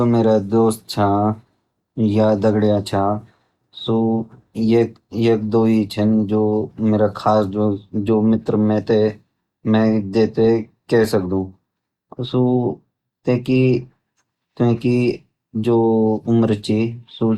मेरा दोस्त छ या दगड्या छ सु ये दो ही छन जो मेरा खास दोस्त जो मित्र मै ते मैं जे तैं कह सकदू सु तैं की जु उम्र छ सु